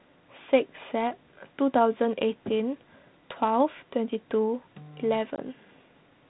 six Sep two thousand and eighteen twelve twenty two eleven